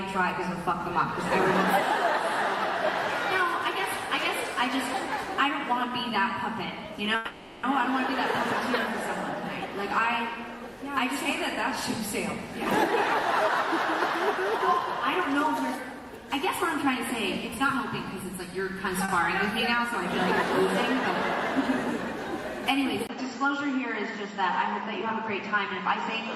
try? Because it'll fuck them up. Because everyone's. no, I guess, I guess, I just, I don't want to be that puppet. You know, I don't want to be that puppeteer for someone tonight. Like, I, yeah, I say that that should sale. Yeah. helping. It's not helping because it's like you're kind of sparring with me now, so I feel like I'm losing. But anyways, the disclosure here is just that I hope that you have a great time, and if I say anything that triggers